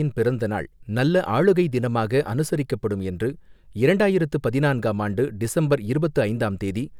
பிறந்த நாள் நல்ல ஆளுகை தினமாக அனுசரிக்கப்படும் என்று இரண்டாயிரத்து பதினான்காம் ஆண்டு டிசம்பர் இருபத்து ஐந்தாம் தேதி